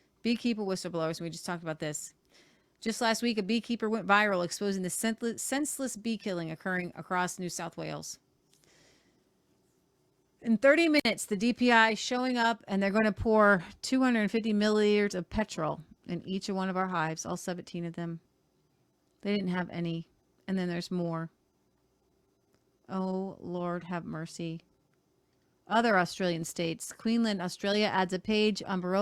Beekeeper whistleblowers, we just talked about this. Just last week, a beekeeper went viral exposing the senseless bee killing occurring across New South Wales. In 30 minutes, the DPI showing up and they're going to pour 250 milliliters of petrol in each of one of our hives, all 17 of them. They didn't have any. And then there's more. Oh, Lord, have mercy. Other Australian states. Queensland, Australia adds a page on Varroa